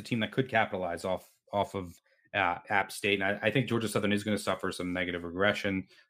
team that could capitalize off off of uh, App State. And I, I, think Georgia Southern is going to suffer some negative regression.